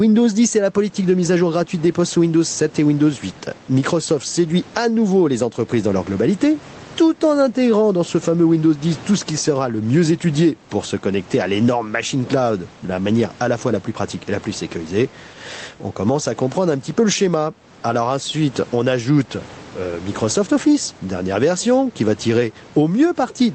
Windows 10 et la politique de mise à jour gratuite des postes sous Windows 7 et Windows 8, Microsoft séduit à nouveau les entreprises dans leur globalité, tout en intégrant dans ce fameux Windows 10 tout ce qui sera le mieux étudié pour se connecter à l'énorme machine cloud de la manière à la fois la plus pratique et la plus sécurisée, on commence à comprendre un petit peu le schéma. Alors ensuite, on ajoute euh, Microsoft Office, dernière version, qui va tirer au mieux parti